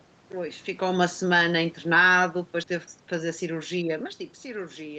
pois ficou uma semana internado, depois teve que fazer cirurgia, mas tipo cirurgia